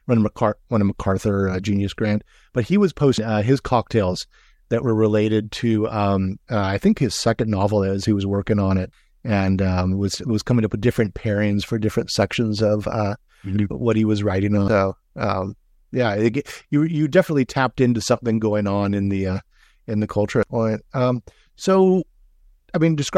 Ron MacArthur, won a MacArthur uh, Genius Grant, but he was posting uh, his cocktails that were related to um, uh, I think his second novel as he was working on it, and um, was was coming up with different pairings for different sections of uh, mm-hmm. what he was writing on. So um, yeah, it, you you definitely tapped into something going on in the uh, in the culture point. Um, so, I mean, describe